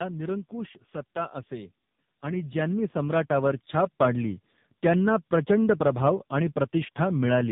निरंकुश सत्ता असे आणि ज्यांनी सम्राटावर छाप पाडली त्यांना प्रचंड प्रभाव आणि प्रतिष्ठा मिळाली.